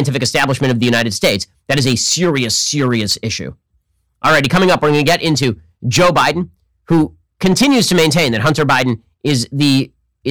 scientific establishment of the United States, that is a serious, serious issue. All righty, coming up, we're going to get into Joe Biden, who continues to maintain that Hunter Biden is the